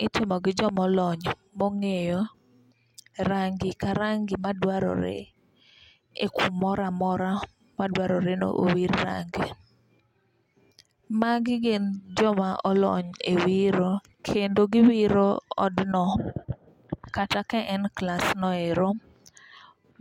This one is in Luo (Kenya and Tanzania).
itimo gi jomolony mong'eyo rangi ka rangi madwarore e kumoro amora ma dwarore ni owir rangi. Magi gin joma olony e wiro kendo giwiro od no kata ka en klas no ero.